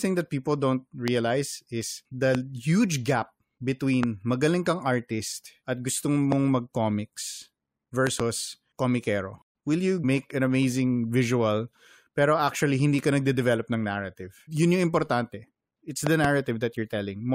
thing that people don't realize is the huge gap between magaling kang artist at gustong mong mag-comics versus komikero? Will you make an amazing visual pero actually hindi ka nagde-develop ng narrative? Yun yung importante. It's the narrative that you're telling